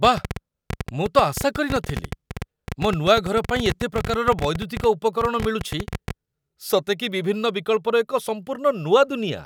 ବାଃ, ମୁଁ ତ ଆଶା କରି ନଥିଲି, ମୋ ନୂଆ ଘର ପାଇଁ ଏତେ ପ୍ରକାରର ବୈଦ୍ୟୁତିକ ଉପକରଣ ମିଳୁଛି ସତେ କି ବିଭିନ୍ନ ବିକଳ୍ପର ଏକ ସମ୍ପୂର୍ଣ୍ଣ ନୂଆ ଦୁନିଆ!